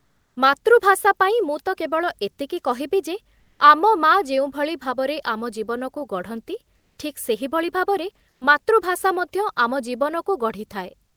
ମାତୃଭାଷା ପାଇଁ ମୁଁ ତ କେବଳ ଏତିକି କହିବି ଯେ, ଆମ ମା ଯେଉଁଭଳି ଭାବରେ ଆମ ଜୀବନକୁ ଗଢ଼ନ୍ତି ଠିକ୍ ସେହିଭଳି ଭାବରେ ମାତୃଭାଷା ମଧ୍ୟ ଆମ ଜୀବନକୁ ଗଢ଼ିଥାଏ ।